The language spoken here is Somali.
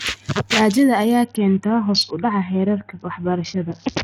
Gaajada ayaa keenta hoos u dhaca heerarka waxbarashada.